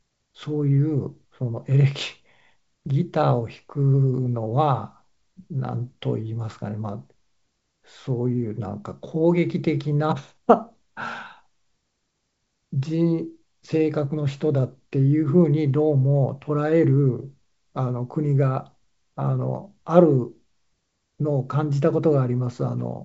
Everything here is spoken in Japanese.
そういうそのエレキ、ギターを弾くのは何と言いますかね、まあ、そういうなんか攻撃的な 人、性格の人だっていうふうにどうも捉えるあの国があのあるのを感じたことがあります。あの